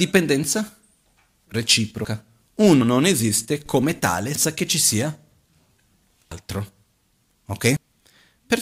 dipendenza reciproca. Uno non esiste come tale senza che ci sia l'altro. Ok?